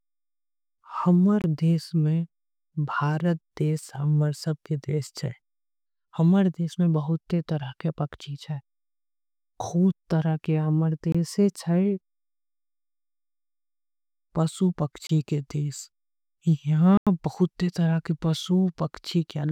हमर देश में बहुत तरह के पक्षी छे। हमर देश पशु पक्षी के देश छे। ईहा बहुते परकार के पशु पक्षी। के जाति